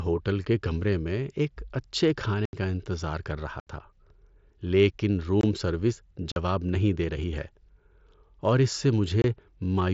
hotel کے کمرے میں ایک اچھے کھانے کا انتظار کر رہا تھا، لیکن روم سروس جواب نہیں دے رہی ہے اور اس سے مجھے